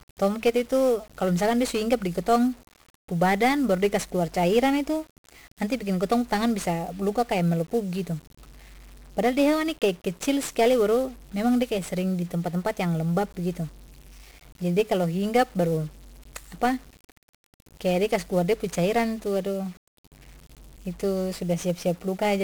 Tomcat itu kalau misalkan dia su hinggap di ketong pu badan baru da kasi keluar cairan itu nanti bikin ketong pu tangan bisa luka kaya melepu begitu. Padahal de hewan ni kaya kecil skali baru. Memang de kayak sering di tempat-tempat yang lembab begitu. Jadi de kalo hinggap baru kaya de kasi kluar de pu cairan tu, aduh, itu sudah, siap-siap luka aja